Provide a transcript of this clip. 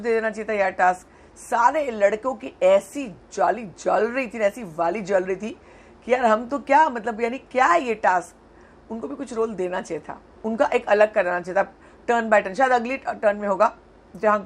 दे देना चाहिए था यार टास्क सारे लड़कों की ऐसी जाली जल रही थी ऐसी वाली जल रही थी कि यार हम तो क्या मतलब यानी क्या है ये टास्क उनको भी कुछ रोल देना चाहिए था उनका एक अलग करना चाहिए था टर्न बाय टर्न शायद अगली टर्न में होगा जहाँ